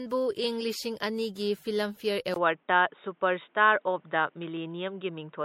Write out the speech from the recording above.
ꯏꯪ ꯂꯤꯁꯤꯡ ꯑꯅꯤꯒꯤ ꯐꯤꯜꯂꯝꯐꯦꯌꯔ ꯑꯦꯋꯥꯔ꯭ꯗꯇ ꯁꯨꯄꯔꯁ꯭ꯇꯥꯔ ꯑꯣꯐ ꯗ ꯃꯤꯂꯦꯅꯤꯌꯝꯒꯤ ꯃꯤꯡꯊꯣꯜ